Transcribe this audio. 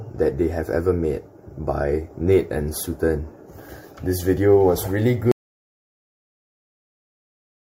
that they have ever made by Nate and Sutton. This video was really good,